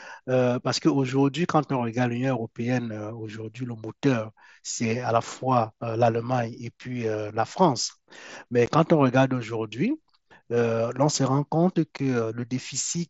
Euh, parce qu'aujourd'hui, quand on regarde l'Union européenne, euh, aujourd'hui, le moteur, c'est à la fois euh, l'Allemagne et puis euh, la France. Mais quand on regarde aujourd'hui, euh, on se rend compte que euh, le déficit